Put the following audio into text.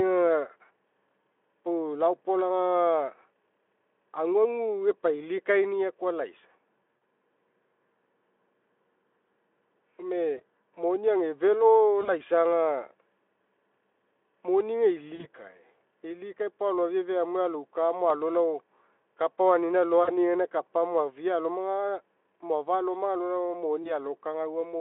aga pau laopoga aga aguagu epailikaenia koa laisa. Gome moni age felo laisa aga moni aga eilikae ailikae puo aloafia feai alouka mo alolao kapao anina loani gaina kapa moafia aloma aga moafa loma aga alolao moni alokagauamo.